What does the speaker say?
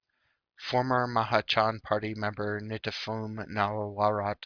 Former Mahachon Party member Nitiphoom Naowarat